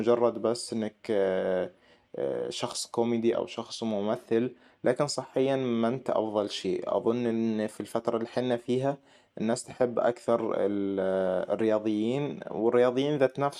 مجرد بس إنك شخص كوميدي أو شخص ممثل. لكن صحياً ما إنت أفضل شيء. أظن في الفترة اللي حنا فيها الناس تحب أكثر الرياضيين والرياضيين ذات